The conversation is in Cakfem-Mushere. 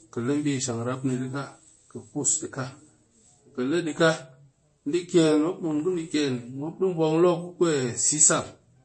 kɨ le bi shang rap ni di ka, ka kuus di kaa ka le di ka mop mun kun di ken mop di vwang loo ku sesal